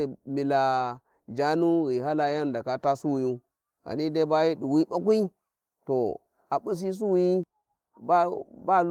ghi mi la jaranu ghi hala yan ghi ndaka ta suwijų, ghani dai bahi duwi Bakusi to a busi suawiy, ba- ba